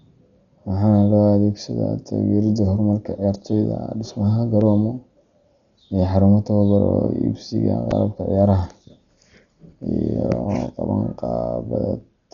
waxaana loo adeegsadaa taageeridda horumarka ciyaartooyda, dhismaha garoomo iyo xarumo tababar, soo iibsiga qalabka ciyaaraha, iyo qabanqaabada